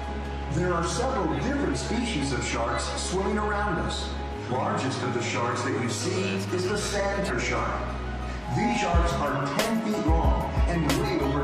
There are several different species of sharks swimming around us. largest of the sharks that you see is the sand shark, these sharks are 10 feet long and weigh over